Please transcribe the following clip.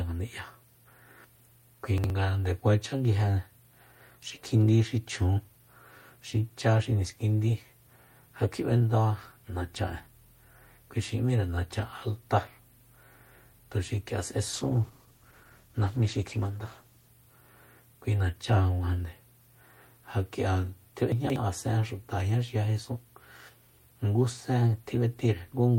ngani'ya kuinga nde kuacha nguije xi kjindi xi chjun xi chá xi niskindi ja kjib'enda nachan'e kuixim'íre nachan altáa tuxi k'ia s'esun najmí xi kjimandá kui nachan kuajande ja k'ia tjib'ejña asen'e xutaña xi ja jesún ngu sen tjib'etíre ngungu